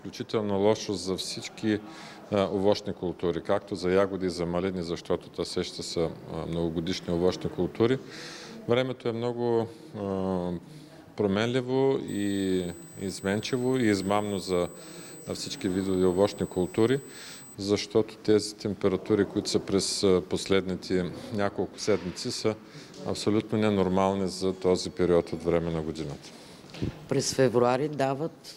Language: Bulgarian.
изключително лошо за всички е, овощни култури, както за ягоди и за малини, защото те сеща са е, многогодишни овощни култури. Времето е много е, променливо и изменчиво и измамно за на всички видови овощни култури, защото тези температури, които са през последните няколко седмици, са абсолютно ненормални за този период от време на годината. През февруари дават